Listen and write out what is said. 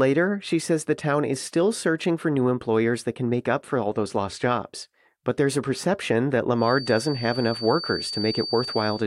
later, she says the town is still searching for new employers that can make up for all those lost jobs. But there's a perception that Lamar doesn't have enough workers to make it worthwhile to